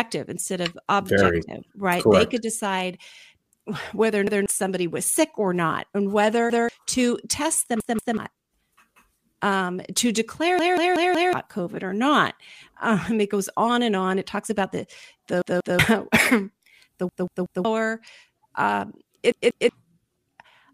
instead of objective Very right correct. they could decide whether or not somebody was sick or not and whether to test them or not um, to declare them having caught covid or not um, it goes on and on it talks about the the the whistleblower um, it's